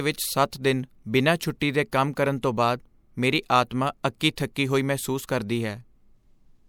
ਵਿੱਚ ਸੱਤ ਦਿਨ ਬਿਨਾਂ ਛੋਟੀ ਦੇ ਕੰਮ ਕਰਨ ਤੋਂ ਬਾਅਦ ਮੇਰੀ ਆਤਮਾ ਅੱਕੀ ਥੱਕੀ ਹੋਈ ਮਹਿਸੂਸ ਕਰਦੀ ਹੈ